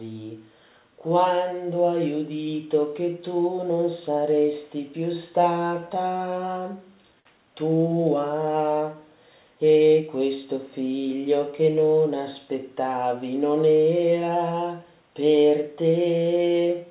quando hai udito che tu non saresti più stata tua e questo figlio che non aspettavi non era per te.